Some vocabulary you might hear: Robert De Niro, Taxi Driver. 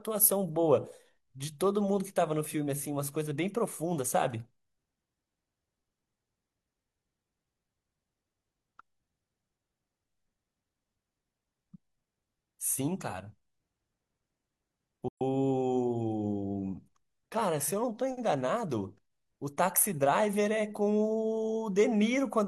atuação boa de todo mundo que tava no filme, assim, umas coisas bem profundas, sabe? Sim, cara. O... Cara, se eu não tô enganado, o Taxi Driver é com o De Niro quando